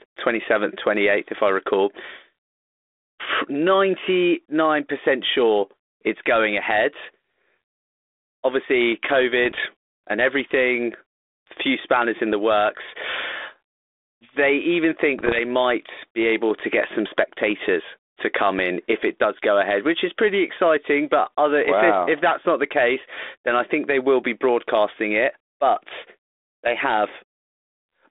27th, 28th, if I recall. 99% sure it's going ahead. Obviously, COVID and everything, few spanners in the works. They even think that they might be able to get some spectators to come in if it does go ahead, which is pretty exciting. But other wow. if, if that's not the case, then I think they will be broadcasting it. But they have,